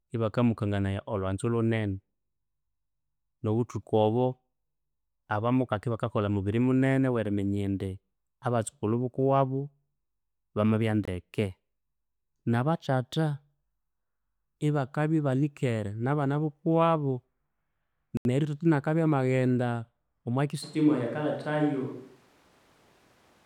ibakamukanganaya olhwanzu lhunene. Nobuthuku obo, abamukaka ibakakolha mubiri munene iweriminya indi abatsikulhu bukuwabu, bamabya ndeke. Nabathatha ibakabya ibanikere nabana bukuwabu. Neryo thatha inakabya amaghenda, omwakyisukyi mweyu kalethayu